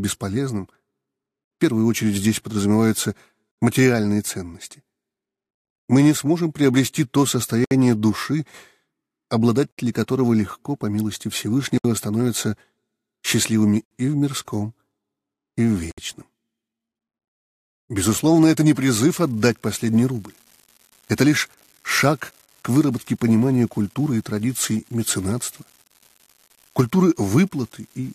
бесполезным, в первую очередь здесь подразумеваются материальные ценности, мы не сможем приобрести то состояние души, обладатели которого легко, по милости Всевышнего, становятся счастливыми и в мирском, и в вечном. Безусловно, это не призыв отдать последний рубль. Это лишь шаг к выработке понимания культуры и традиций меценатства, культуры выплаты и